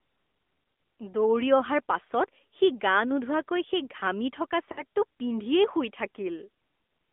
দৌৰি অহাৰ পাছত সি গা নোধোৱাকৈ সেই ঘামি থকা ছাৰ্টটো পিন্ধিয়েই শুই থাকিল।